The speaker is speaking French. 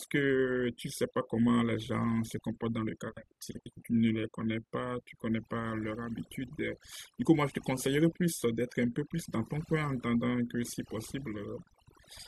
que tu sais pas comment les gens se comportent dans le quartier, tu ne les connais pas, tu connais pas leurs habitudes. Du coup, moi, je te conseillerais plus d'être un peu plus dans ton coin en attendant que si possible.